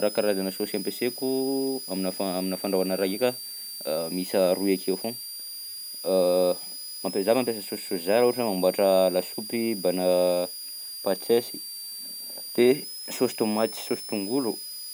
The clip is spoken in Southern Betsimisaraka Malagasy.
Raha karazana saosy ampiasaiko aminà fa- aminà fandrahoina raha ndraika miisa roy akeo foagna, mampia- za mampiasa saosy soja raha ohatra hoe mamboatra lasopy mbanà paty sèche, de saosy tômaty sy saosy tongolo